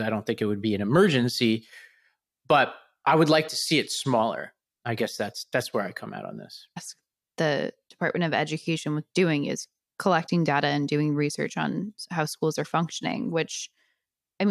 I don't think it would be an emergency, but I would like to see it smaller. I guess that's that's where I come out on this. task the Department of Education with doing is collecting data and doing research on how schools are functioning, which I